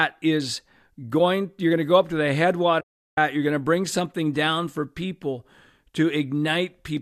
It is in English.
is going, you're going to go up to the headwaters that. You're going to bring something down for people to ignite